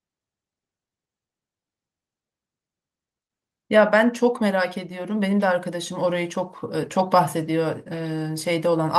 Ya ben çok merak ediyorum. Benim de arkadaşım orayı çok e, çok bahsediyor. Ee, şeyde olan